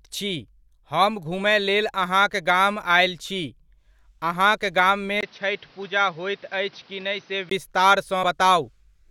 छी, हम घुमय लेल अहाँक गाम आयल छी। अहाँक गाममे छठि पूजा होइत अछि की नहि से विस्तार सँ बताउ।